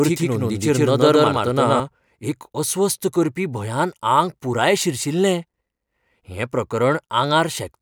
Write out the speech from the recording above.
अर्थीक नोंदींचेर नदर मारतना एक अस्वस्थ करपी भंयान आंग पुराय शिरशिरलें, हें प्रकरण आंगार शेकतलें